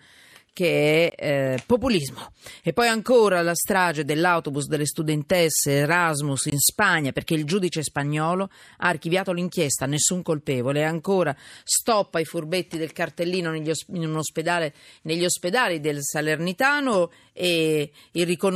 che è eh, populismo. E poi ancora la strage dell'autobus delle studentesse Erasmus in Spagna perché il giudice spagnolo ha archiviato l'inchiesta, nessun colpevole. E ancora stoppa i furbetti del cartellino negli, os- ospedale, negli ospedali del Salernitano e il